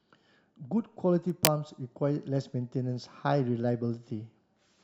good quality pumps require less maintenance high reliability